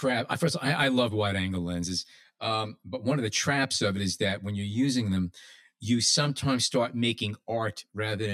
trap. First, all, I, I love wide angle lenses, um, but one of the traps of it is that when you're using them, you sometimes start making art rather than